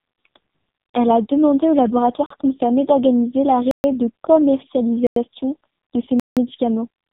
Elle a demandé aux laboratoires concernés d'organiser l'arrêt de commercialisation de ces médicaments.